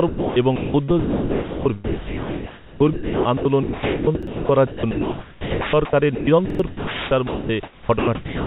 এবং বৌদ্ধধর্মের উপর ভিত্তি করে ধর্মীয় আন্দোলনকে নিয়ন্ত্রণ করার জন্য চীন সরকারের নিরন্তর প্রচেষ্টার মধ্যে ঘটনাটি